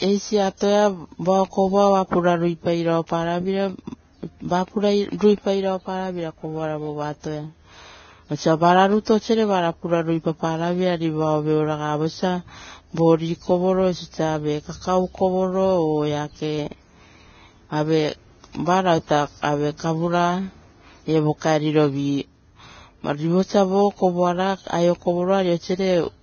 eisi atoia vao kovoa oa pura ruipairao paraveira varao kovoara vora atoia, osa vara rutu osare vara rutu pura ruipaparaveira ari vaovioraga vosa moni kovoro oso osa ave kakau kovoro o eake ave varaoita ave kavura, evo kaenirovi purarovi, ari vosa vo kovoa aio kovoro ari oisare